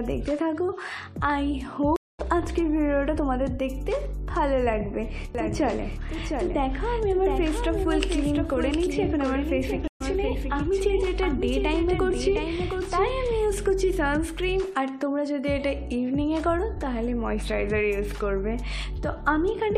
দেখতে থাকো I hope আজকের ভিডিওটা তোমাদের দেখতে ভালো লাগবে তো চলো তো দেখো আমি আমার ফেসটা ফুল ক্লিন করে নিচ্ছি এখন আমার ফেসে কিচ্ছু নেই আমি যেহেতু এটা ডে টাইমে করছি তাই আমি ইউজ করছি সানস্ক্রিন আর তোমরা যদি এটা ইভিনিংয়ে করো তাহলে ময়শ্চারাইজার ইউজ করবে তো আমি এখানটা